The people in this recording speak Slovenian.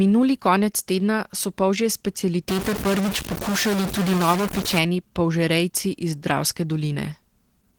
Minuli konec tedna so polžje specialitete prvič pokušali tudi novopečeni polžerejci iz Dravske doline.